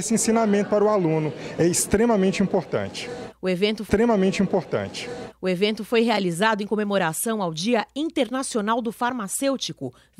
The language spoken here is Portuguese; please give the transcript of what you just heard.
esse ensinamento para o aluno. É extremamente importante. O evento foi realizado em comemoração ao Dia Internacional do Farmacêutico,